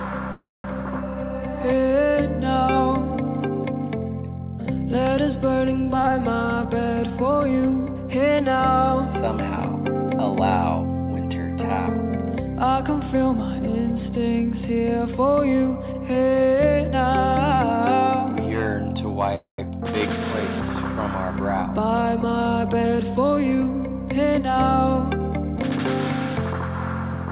Here now, letters burning by my bed for you. Here now, somehow allow winter tap. I can feel my instincts here for you. Here now, yearn to wipe big flakes from our brow. By my bed for you. Here now.